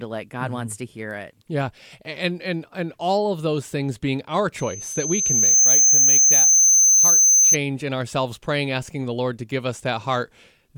it. God mm-hmm. wants to hear it. Yeah. And and and all of those things being our choice that we can make, right? To make that heart change in ourselves praying asking the Lord to give us that heart.